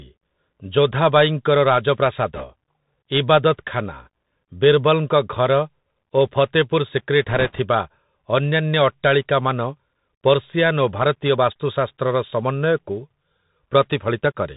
ଯୋଧା ବାଈଙ୍କର ରାଜପ୍ରାସାଦ, ଇବାଦତ୍ ଖାନା, ବିର୍‌ବଲ୍‌ଙ୍କ ଘର ଓ ଫତେପୁର୍ ସିକ୍ରିଠାରେ ଥିବା ଅନ୍ୟାନ୍ୟ ଅଟ୍ଟାଳିକାମାନ ପର୍ସିଆନ୍ ଓ ଭାରତୀୟ ବାସ୍ତୁ ଶାସ୍ତ୍ରର ସମନ୍ଵୟକୁ ପ୍ରତିଫଳିତ କରେ ।